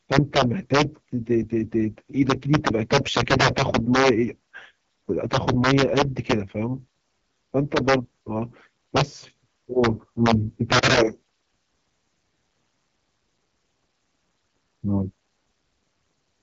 فانت محتاج ت- ت- ت- ت- ت- ايدك دي تبقى كبشه كده تاخد ميه إيه، تاخد ميه قد كده فاهم فانت برضه اه بس أوه، مم. انت ايه رايك؟